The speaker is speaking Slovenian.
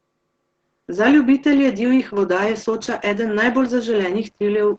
Za ljubitelje divjih voda je Soča eden najbolj zaželenih ciljev